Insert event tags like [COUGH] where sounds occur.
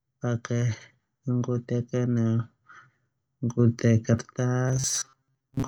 pake gunggutek, [UNINTELLIGIBLE] gunggutek kertas,